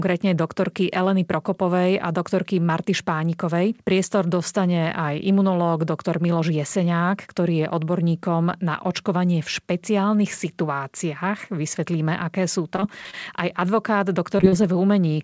konkrétne doktorky Eleny Prokopovej a doktorky Marty Špánikovej. Priestor dostane aj imunológ doktor Miloš Jeseňák, ktorý je odborníkom na očkovanie v špeciálnych situáciách. Vysvetlíme, aké sú to. Aj advokát doktor Jozef Humeník,